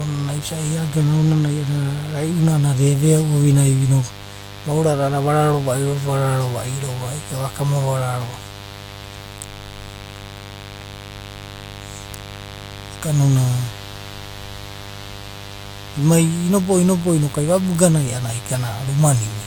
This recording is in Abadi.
isai iagana aonanai a’anna raiuna da eveau ouinai va. maora da a’adada ava raro vairo varvaro vairo va, ai gava ka ama vararoa. Ganuna, imai inobo’o inobo’o inoku ai vabuganai a’anana ai igana ruma nai imia